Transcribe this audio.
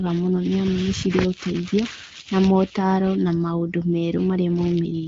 mũno, nĩamu nĩcirĩ ũteithio na motaro na maũndũ merũ marĩa maumĩrĩte.